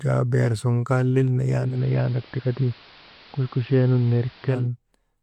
wujaa beer sun kaa lell neyaandak tika ti kuchkucheenun ner kelleŋan